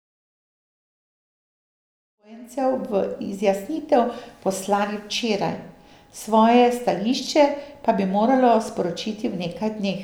naših podatkih prošnje obsojencev v izjasnitev poslali včeraj, svoje stališče pa bi moralo sporočiti v nekaj dneh.